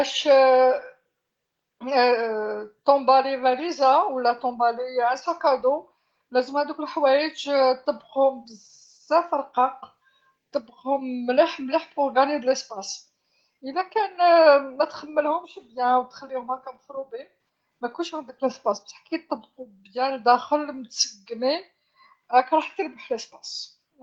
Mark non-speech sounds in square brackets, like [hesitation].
باش [hesitation] تغلف حقيبة ولا تغلف حقيبة ظهر لازم هادوك الحوايج طبقهم بزاف رقاق، طبقهم مليح مليح لربح المكان، يلا كان [hesitation] ماتخملهمش جيدا وتخليهم هكا مخروبين مايكونش عندك المكان، بصح كي طبقهم جيدا الداخل مسقمين راك راح تربح المكان،